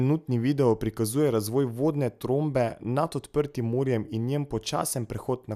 minutni video prikazuje razvoj vodne trombe nad odprtim morjem in njen počasen prehod